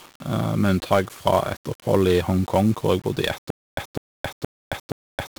med unntak fra et opphold i Hong Kong, hvor jeg bodde i ett min.